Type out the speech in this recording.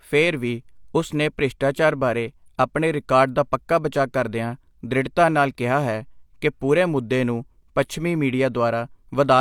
ਫਿਰ ਵੀ, ਉਸ ਨੇ ਭ੍ਰਿਸ਼ਟਾਚਾਰ ਬਾਰੇ ਆਪਣੇ ਰਿਕਾਰਡ ਦਾ ਪੱਕਾ ਬਚਾਅ ਕਰਦਿਆਂ ਦ੍ਰਿੜਤਾ ਨਾਲ ਕਿਹਾ ਹੈ ਕਿ ਪੂਰੇ ਮੁੱਦੇ ਨੂੰ ਪੱਛਮੀ ਮੀਡੀਆ ਦੁਆਰਾ ਵਧਾ